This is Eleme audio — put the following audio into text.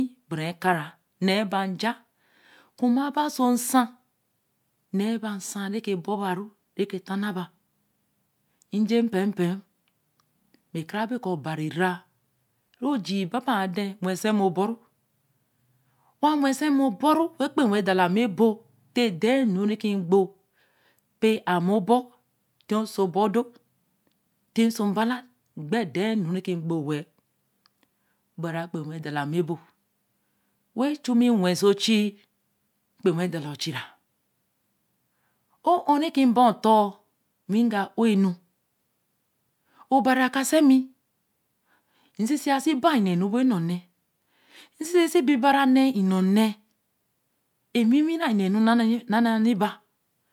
bara eka ra nãã ba nja